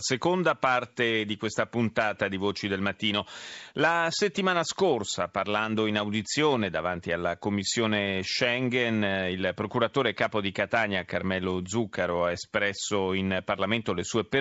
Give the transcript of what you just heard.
seconda parte di questa puntata di Voci del Mattino. La settimana scorsa, parlando in audizione davanti alla Commissione Schengen, il procuratore capo di Catania, Carmelo Zuccaro, ha espresso in Parlamento le sue